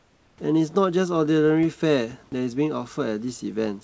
and it is not just ordinary fare that is being offered at these events